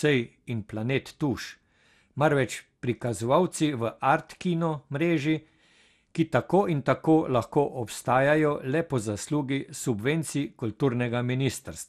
in Planet Tuš, marveč prikazovalci v Art kino mreži, ki tako in tako lahko obstajajo le po zaslugi subvencij kulturnega ministrstva.